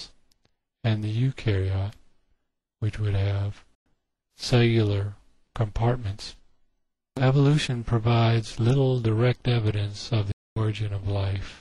and the eukaryote, which would have cellular compartments. Evolution provides little direct evidence of the origin of life.